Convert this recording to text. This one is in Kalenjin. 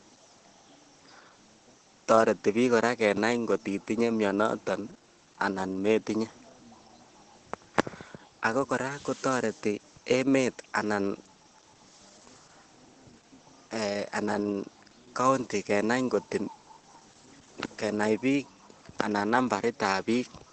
toreti bik Koraa kenai kotitinye mioniton anan metinyee. Ako Koraa kotoretin emet anan eeh anan county kenai kot kenai bik anan nambaritab bik